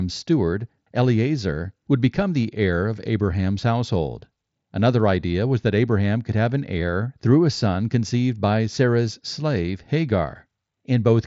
steward Eliezer would become the heir of Abraham's household. Another idea was that Abraham could have an heir through a son conceived by Sarah's slave Hagar. In both